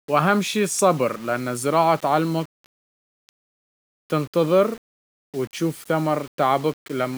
وأهم شي الصبر، لأن الزراعة تعلمك تنتظر وتشوف ثمر تعبك. لما